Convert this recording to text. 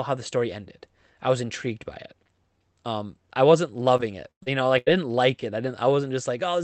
how the story ended. I was intrigued by it. Um, I wasn't loving it. You know, like I didn't like it. I didn't. I wasn't just like, oh, this